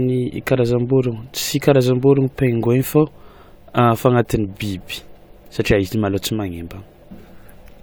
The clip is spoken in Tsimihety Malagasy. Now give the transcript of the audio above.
karazam-bôrogno tsy karazam-bôrogno paingouin fao afa agnatiny biby satria izy malaoha tsy magnaibagna.